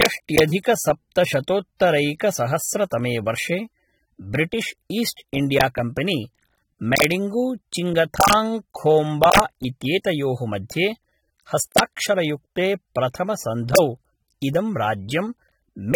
द्विषष्ट्यधिकसप्तशतोत्तरैकसहस्रतमे वर्षे British East India Company Maidingu Chingthangkhomba इत्येतयोः मध्ये हस्ताक्षरयुक्ते प्रथमसन्धौ इदं राज्यं